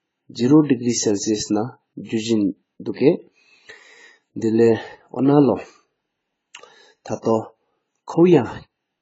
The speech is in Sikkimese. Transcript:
དི་ལེའོ་ནང་སྐད་ནམ་ལྷ་བདེ་རླུང་མ་གཏོ་ཐུ་མཚམས་བབས་འབད་མེད་སྐྱོ།